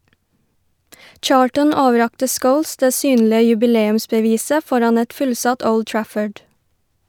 Charlton overrakte Scholes det synlige jubileumsbeviset foran et fullsatt Old Trafford.